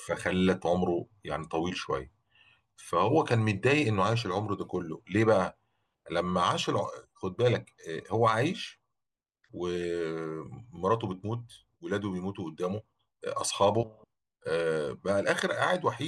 فخلت عمره يعني طويل شوية فهو كان متضايق انه عاش العمر ده كله ليه بقى لما عاش الع... خد بالك آه، هو عايش ومراته بتموت ولاده بيموتوا قدامه آه، اصحابه آه، بقى الاخر قاعد وحيد